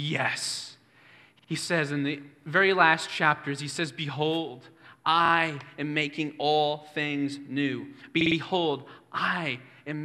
yes he says in the very last chapters, he says, Behold, I am making all things new. Behold, I am